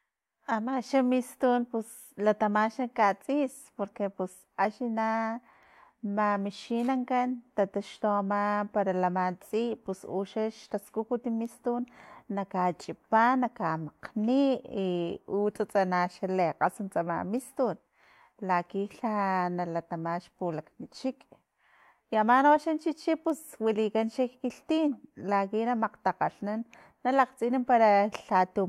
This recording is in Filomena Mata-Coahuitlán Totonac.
Ama xa mistun pus latama xa katsis porque pus axni na mamixinankan tataxtu a ma pero lama tsiy pus uxa xtaskujut mistun na kachipa na kamakgni i utsats na xa lekgasat tsama mistun laki lha na latama xpulagni chik. i ama no chichi pus huilikan xkilhtin laki na makgtakgalhnan na lakgtsin paro lha tu